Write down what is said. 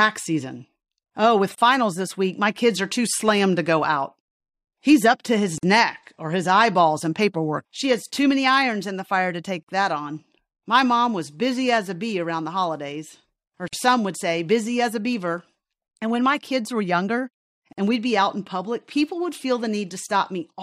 tax season. Oh, with finals this week, my kids are too slammed to go out. He's up to his neck or his eyeballs in paperwork. She has too many irons in the fire to take that on. My mom was busy as a bee around the holidays, or some would say busy as a beaver. And when my kids were younger and we'd be out in public, people would feel the need to stop me